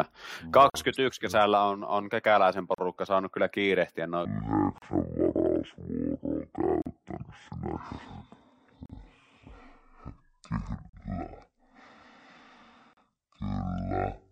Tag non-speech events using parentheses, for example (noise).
21 niin. kesällä on, on kekäläisen porukka saanut kyllä kiirehtiä, noin yhdeksän varausvuoroa käyttänyt sinä kesänä. (laughs) kyllä, kyllä.